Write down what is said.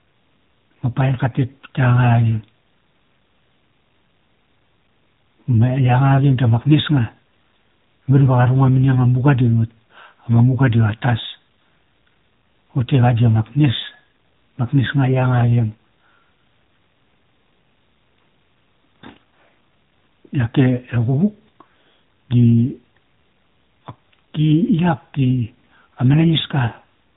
Ma pael katet pat yanga a qeng. Ma, yanga a qeng di amak nes nga. Memar ivaqa ru nga mani anga muga di nga, ama muga di qa tas. Rote qa di amak nes, mak nes nga yanga a qeng. Yak e, e quvuk, di opki yak di ama nangis ka,